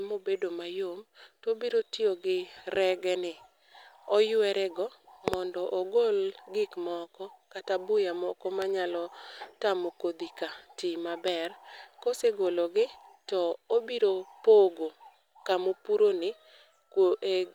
mobedo mayom to obiro tiyogi rege ni oywere go mondo ogol gik moko, kata buya moko manyalo tamo kodhi ka ti maber. Kose gologi, to obiro pogo kamopuroni e,